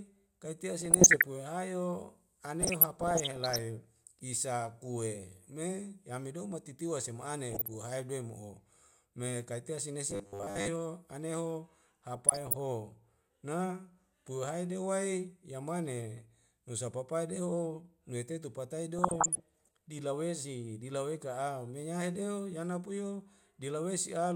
kaitia senesepu wehai yo ane hapae helai kisa kue me yamido matitiwa si ma'ane puhae bemo me kaitea sinaseak wae ahiro aneho hapai ho na puhae dewai yamane nusa papai de ho nuwe tetu patai dong dila wezi dila weka au menyahedeo yana puyu dila wese alu